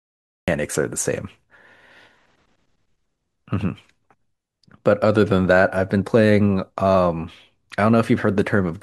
mechanics are the same. hmm But other than that, I've been playing. Um, I don't know if you've heard the term of